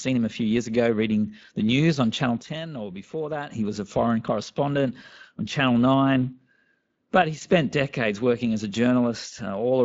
seen him a few years ago reading the news on Channel 10, or before that, he was a foreign correspondent on Channel 9. But he spent decades working as a journalist uh, all